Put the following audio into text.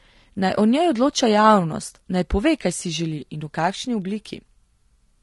Naj o njej odloča javnost, naj pove, kaj si želi in v kakšni obliki.